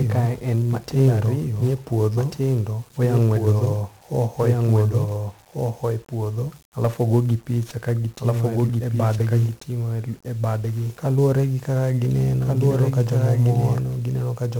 kae en nyithinda ariyo matindo, ni e puodho, oya ng'wedo hoho e puodho. alafu ogogi gi picha ka giting'o e e badgi. Kaluwore gi kaka ginno, gineno ka